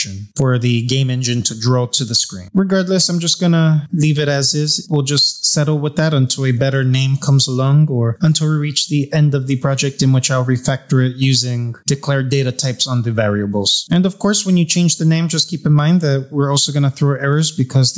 for the game engine to draw to the screen. Regardless, I'm just gonna leave it as is. We'll just settle with that until a better name comes along or until we reach the end of the project in which I'll refactor it using declared data types on the variables. And of course, when you change the name, just keep in mind that we're also going to throw errors because